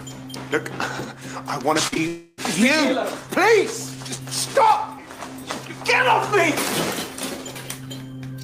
look, I want to be you. Please, just stop! Get off me!